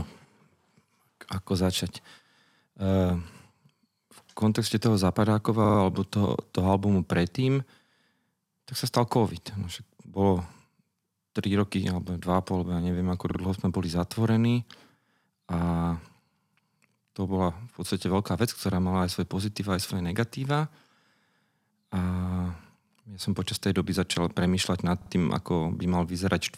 no, ako začať? Uh, v kontexte toho Zapadákova alebo toho, toho albumu predtým, tak sa stal COVID. No, bolo 3 roky alebo 2,5, alebo ja neviem, ako dlho sme boli zatvorení a to bola v podstate veľká vec, ktorá mala aj svoje pozitíva, aj svoje negatíva. A ja som počas tej doby začal premýšľať nad tým, ako by mal vyzerať